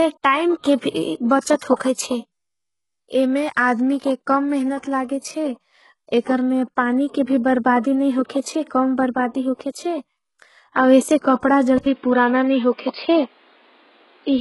टाइम। के भी बचत होके छे इमें आदमी के कम मेहनत लागे छे एकर में पानी। के भी बरबादी नहीं होके छे कम बरबादी होके छे और इसे कपड़ा। जल्दी पुराना नहीं होके छे